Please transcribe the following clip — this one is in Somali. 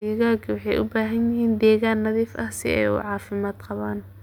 Digaagga waxay u baahan yihiin deegaan nadiif ah si ay u caafimaad qabaan.